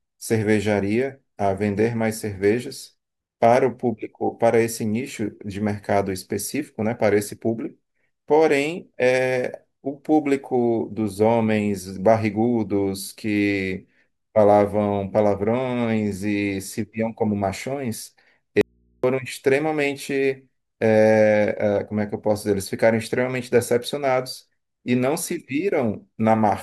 cervejaria a vender mais cervejas para o público, para esse nicho de mercado específico, né, para esse público. Porém, eh, o público dos homens barrigudos que falavam palavrões e se viam como machões, foram extremamente, eh, eh, como é que eu posso dizer? Eles ficaram extremamente decepcionados e não se viram na marca